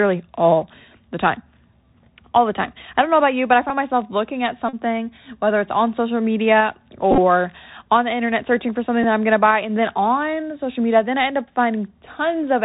literally all the time all the time. I don't know about you, but I find myself looking at something, whether it's on social media or on the internet searching for something that I'm going to buy, and then on social media, then I end up finding tons of